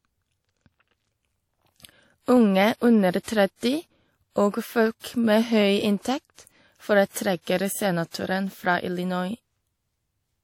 Unge under 30 og folk med høy inntekt foretrekker senatoren fra Illinois.